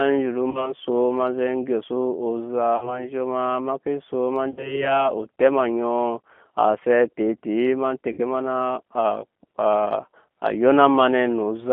zhuru son ma zɛ gyɛsa oza zhoma ma ke son ma ya otɛ ma oŋɔ a zɛ tete ema tɛke ma na a yona ma nɛ no oza